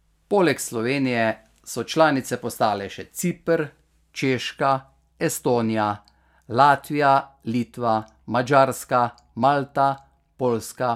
Poleg Slovenije so članice postale še Ciper, Češka, Estonija, Latvija, Litva, Madžarska, Malta, Poljska